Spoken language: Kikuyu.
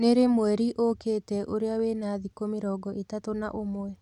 ni rii mwerĩ ukiite ũrĩa wina thĩkũ mĩrongo itatu na umwe